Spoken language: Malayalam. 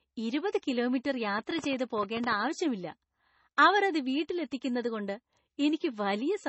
ഇരുപത് കിലോമീറ്റർ യാത്ര ചെയ്ത പോകേണ്ട ആവശ്യമില്ല , അവർ അത് വീട്ടിൽ എത്തിക്കുന്നതുകൊണ്ട് എനിക്ക് വലിയ